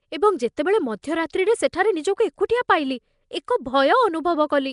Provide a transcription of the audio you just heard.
ଏବଂ ଯେତେବେଳେ ମଧ୍ୟରାତ୍ରିରେ ସେଠାରେ ନିଜକୁ ଏକୁଟିଆ ପାଇଲି, ଏକ ଭୟ ଅନୁଭବ କଲି।